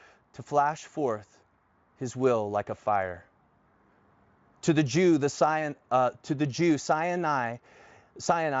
to flash forth His will like a fire. To the Jew, the uh, to the Jew, Sinai, Sinai